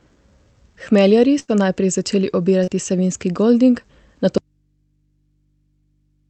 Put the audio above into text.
Hmeljarji so najprej začeli obirati savinjski golding, nato